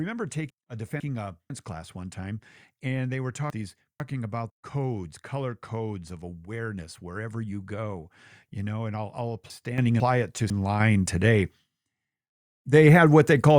remember taking a, a defense class one time, and they were talking about these codes, color codes of awareness wherever you go, you know, and I'll, I'll apply it to standing in line today they had what they called